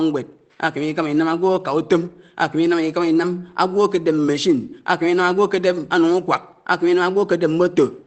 ùfókñgwéd. ákóní íkámá iínám ágwò áká ùtóm, ákémí ìkámá ínám. ágwó ákédéb machine, ákéminám ágwó ákédéb ámáñ ùkwák, ákémínám ágwó ákédéb mótó